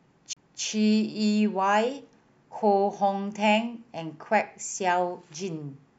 Chai Yee Wei Koh Hong Teng and Kwek Siew Jin